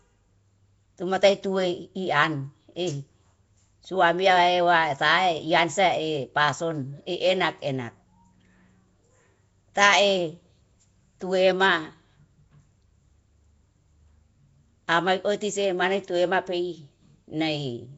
tumatei tuei ian ih suamia ewa sae ianse i pahson i enak-enak. Tae tuwema ama oti semaneh tuwema peihin nai